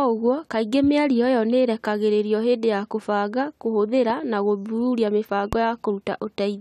ũguo, kaingĩ mĩario ĩyo nĩ ĩrekagĩrĩrũo hĩndĩ ya kũbanga, kũhũthĩra, na gũthuthuria mĩbango ya kũruta ũteithio.